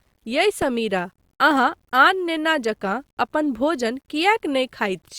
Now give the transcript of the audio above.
यै समीरा, अहाँ आन नेना जकाँ अपन भोजन किएक नहि खाइत